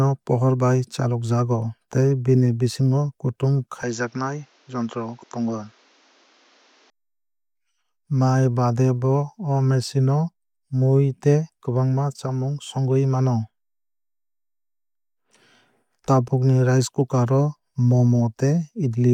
o pohor bai chalokjago tei bini bisingo kutung khaijaknai jontro tongo. Mai baade bo o machine no mui tei kwbangma chamung songwui mano. Tabukni rice cooke o momo tei idli